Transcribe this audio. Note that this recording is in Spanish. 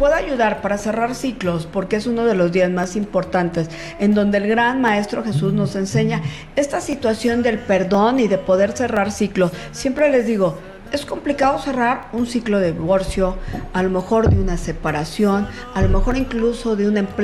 pueda ayudar para cerrar ciclos, porque es uno de los días más importantes, en donde el gran maestro Jesús nos enseña esta situación del perdón y de poder cerrar ciclos. Siempre les digo, es complicado cerrar un ciclo de divorcio, a lo mejor de una separación, a lo mejor incluso de un empleo